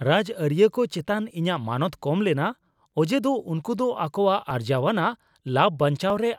ᱨᱟᱡᱟᱹᱨᱤᱭᱟᱹ ᱠᱚ ᱪᱮᱛᱟᱱ ᱤᱧᱟᱜ ᱢᱟᱱᱚᱛ ᱠᱚᱢ ᱞᱮᱱᱟ ᱚᱡᱮᱫᱚ ᱩᱱᱠᱩ ᱫᱚ ᱟᱠᱚᱣᱟᱜ ᱟᱨᱡᱟᱣᱟᱱᱟᱜ ᱞᱟᱵᱷ ᱵᱟᱧᱪᱟᱣ ᱨᱮ